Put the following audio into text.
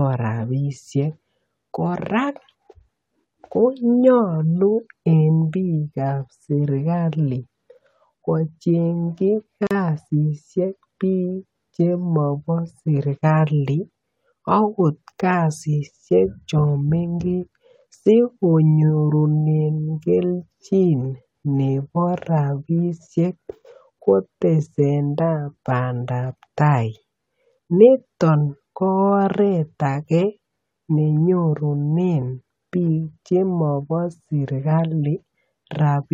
rapisiek kora konyalu en biik ab serikali kochengchi biik alak kasisiek chemobo serikali agot kasisiek chon mengechen asikonyor kelchin nebo rapisiek kotesendai bandab tai niton ko oret agee ne nyorunen biik chemobo serikali